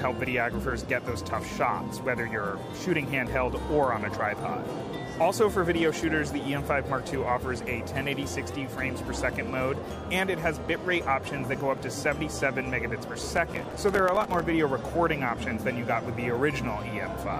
help videographers get those tough shots, whether you're shooting handheld or on a tripod. Also for video shooters, the EM5 Mark II offers a 1080-60 frames per second mode, and it has bitrate options that go up to 77 megabits per second. So there are a lot more video recording options than you got with the original